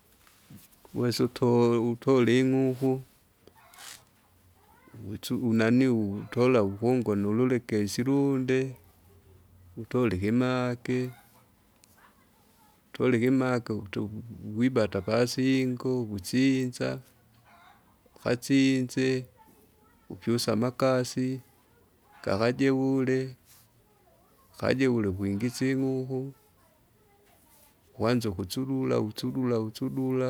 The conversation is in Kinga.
wesa uto- utole ing'uku, wisa unani utola ukungona ululekesi lunde. Utola ikimagi utola ikimagi uti uwibata pasingo wusinza, kwasinze, upyusa amakasi gakajewule kajeule kwingisa ing'uku kuanza ukuchurura uchudura uchudura,